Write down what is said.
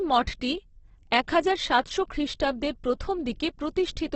মঠটি একহাজার সাতশো খ্রিষ্টাব্দের প্রথম দিকে প্রতিষ্ঠিত